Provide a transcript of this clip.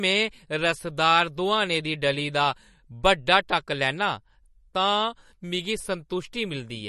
में रसदार दोहाने दी डली दा बड्डा टक्क लैन्ना आं तां मिगी संतुश्टी मिलदी